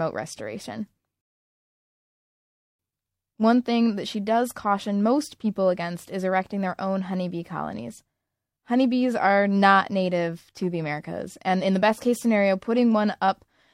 restoration. One thing that she does caution most people against is erecting their own honeybee colonies. Honeybees are not native to the Americas, and in the best case scenario, putting one up